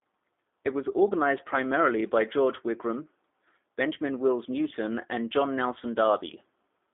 It was organised primarily by George Wigram, Benjamin Wills Newton, and John Nelson Darby.